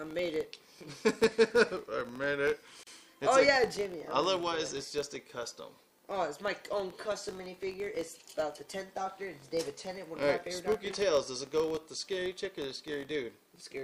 made it. I made it. It's oh like, yeah, Jimmy. I otherwise, it's just a custom. Oh, it's my own custom minifigure. It's about the tenth Doctor. It's David Tennant, one of All my right, favorite. Spooky doctors. Tales. Does it go with the scary chick or the scary dude? The scary